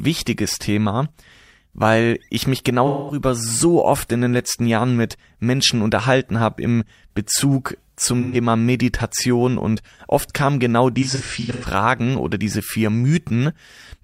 wichtiges Thema, weil ich mich genau darüber so oft in den letzten Jahren mit Menschen unterhalten habe im Bezug zum Thema Meditation und oft kamen genau diese vier Fragen oder diese vier Mythen,